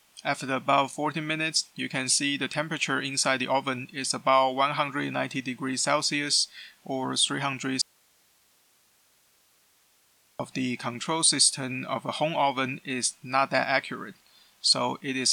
After about 40 minutes, you can see the temperature inside the oven is about 190 degrees Celsius or 374 of the control system of a home oven is not that accurate, so it is